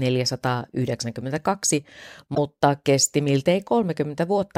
1492, mutta kesti miltei 30 vuotta